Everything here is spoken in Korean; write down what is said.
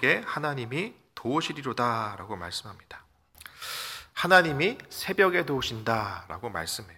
하나님이 도우시리로다라고 말씀합니다. 하나님이 새벽에 도우신다라고 말씀해요.